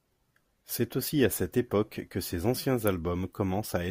C'est aussi à cette époque que ses anciens albums commencent à être